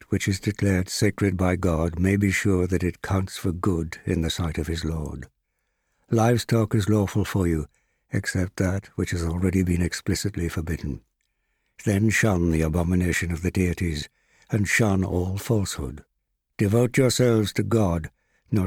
which is declared sacred by God may be sure that it counts for good in the sight of his Lord. Livestock is lawful for you, except that which has already been explicitly forbidden. Then shun the abomination of the deities, and shun all falsehood. Devote yourselves to God, not